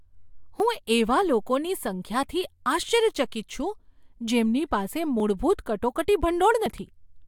હું એવા લોકોની સંખ્યાથી આશ્ચર્યચકિત છું જેમની પાસે મૂળભૂત કટોકટી ભંડોળ નથી.